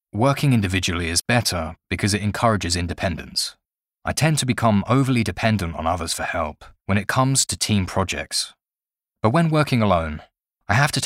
working individually is better because it encourages independence. I tend to become overly dependent on others for help when it comes to team projects. But when working alone, I have to